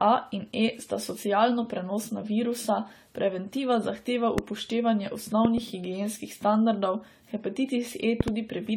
A in E sta socialno prenosna virusa, preventiva zahteva upoštevanje osnovnih higienskih standardov, hepatitis E tudi